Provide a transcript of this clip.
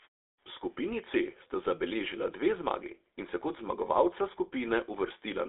V skupini C sta zabeležila dve zmagi in se kot zmagovalca skupine uvrstila